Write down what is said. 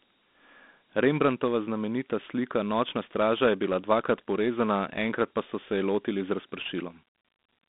Rembrandtova znamenita slika Nočna straža je bila dvakrat porezana, enkrat pa so se je lotili z razpršilom.